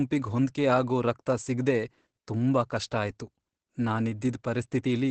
ಗುಂಪಿಗ್ ಹೊಂದ್ಕೆ ಆಗೋ ರಕ್ತ ಸಿಗ್ದೇ ತುಂಬಾ ಕಷ್ಟ ಆಯ್ತು. ನಾನಿದ್ದಿದ್ ಪರಿಸ್ಥಿತಿಲಿ